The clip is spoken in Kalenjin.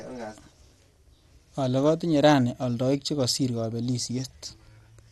Olly, katinye rani aldaek che kasir kabelishiet.